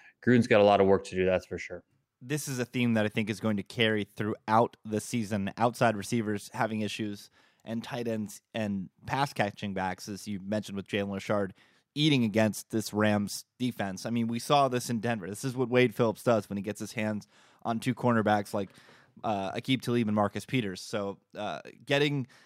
Gruden's got a lot of work to do, that's for sure this is a theme that I think is going to carry throughout the season. Outside receivers having issues and tight ends and pass catching backs, as you mentioned with Jalen Richard, eating against this Rams defense. I mean, we saw this in Denver. This is what Wade Phillips does when he gets his hands on two cornerbacks like uh, Aqib Talib and Marcus Peters. So uh, getting